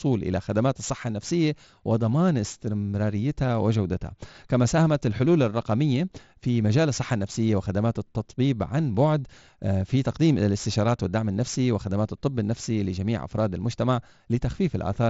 إلى خدمات الصحة النفسية وضمان استمراريتها وجودتها كما ساهمت الحلول الرقمية في مجال الصحة النفسية وخدمات التطبيب عن بعد آه، في تقديم الاستشارات والدعم النفسي وخدمات الطب النفسي لجميع أفراد المجتمع لتخفيف في الآثار